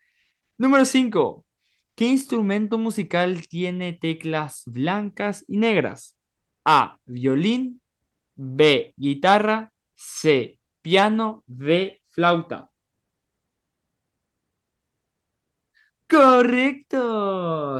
Número cinco, ¿Qué instrumento musical tiene teclas blancas y negras? A. Violín. B. Guitarra. C. Piano. D. Flauta. Correcto.